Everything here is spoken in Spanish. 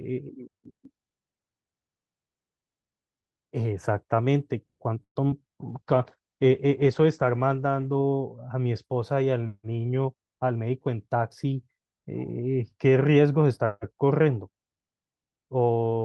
Eh, exactamente, cuánto, m- ca- eh, eh, eso de estar mandando a mi esposa y al niño al médico en taxi, eh, qué riesgos está corriendo o,